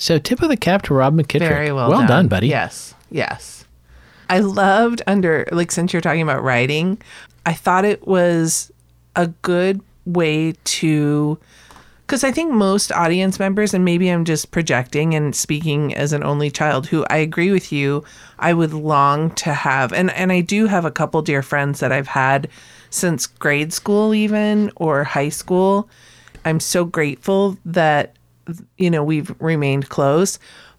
So tip of the cap to Rob McKittrick. Very well, well done. done, buddy. Yes, yes. I loved under like since you're talking about writing, I thought it was a good way to because I think most audience members, and maybe I'm just projecting and speaking as an only child, who I agree with you, I would long to have, and and I do have a couple dear friends that I've had since grade school, even or high school. I'm so grateful that you know we've remained close,